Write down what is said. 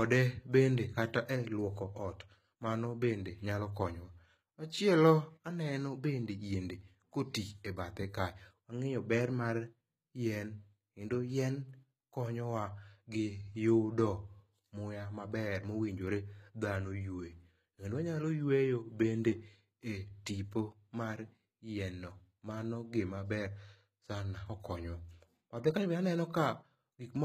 kode bende kata e luoko ot mano bende nyalo konyowa . Machielo bende anyalo neno yiende koti e bathe kae wangeyo ber mar yien kendo yien konyowa ytudo muya maber owinjore dhano ywe, wanyalo bende yweyo e tipo mar yien no mano gima ber sana okonyowa , bathe kae be aneno ka gik